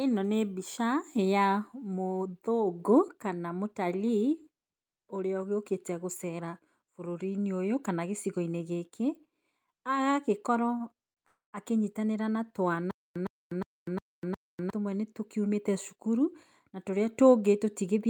ĩno ĩ mbica ya mũthũngũ kana mtalii ũrĩa ũgĩũkĩte gũcera bũrũri-inĩ ũyũ kana gĩcigo-inĩ gĩkĩ. Agagĩkorwo akĩnyitanĩra na twana tũmwe tũgũkiumĩte cukuru, na tũrĩa tũngĩ tũtigũthiĩte